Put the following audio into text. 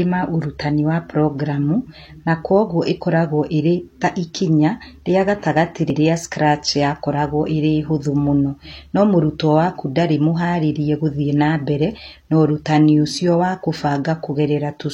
ma ũrutani wa programu, na kwoguo ĩkoragwo ĩrĩ ta ikinya rĩa gatagatĩ rĩrĩa Scratch yakoragwo ĩrĩ hũthũ mũno, no mũrutwo waku ndarĩ mũharĩrie gũthiĩ na mbere na ũrutani ũcio wa kũbanga kũgerera